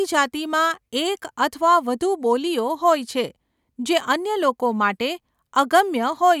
આદિજાતિમાં એક અથવા વધુ બોલીઓ હોય છે જે અન્ય લોકો માટે અગમ્ય હોય